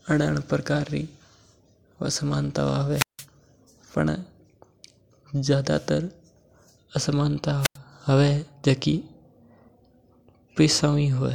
पर ज्यादातर असमानता हवे जीकी पैसा हु ही हवे